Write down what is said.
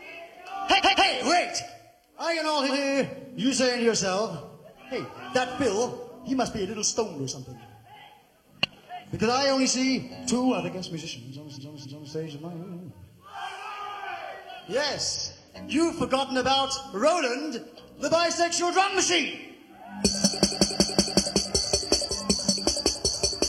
Hey, wait! I can all hear you saying to yourself, hey, that Phil, he must be a little stoned or something. Because I only see two other guest musicians on the stage of my own. Yes, you've forgotten about Roland, the bisexual drum machine.